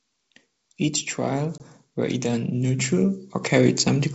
Each trial were either neutral or carried some degree